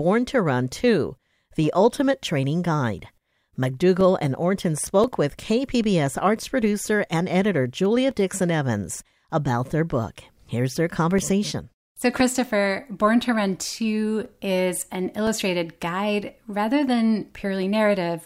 Born to Run 2 the Ultimate Training Guide. McDougall and Orton spoke with KPBS arts producer and editor Julia Dixon Evans about their book. Here's their conversation. So, Christopher, Born to Run 2 is an illustrated guide rather than purely narrative